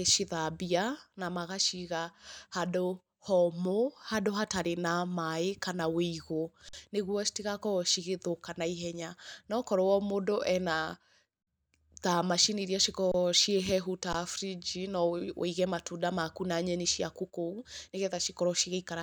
magĩcithambia na magaciga handũ homũ, handũ hatarĩ na maĩ kana wĩigũ, nĩguo citigakorwo cigĩthũka naihenya. No okorwo mũndũ ena ta macini iria cikoragwo ciĩ hehu ta fridge no wĩige matunda maku na nyeni ciaku kũu, nĩgetha cikorwo cigĩikara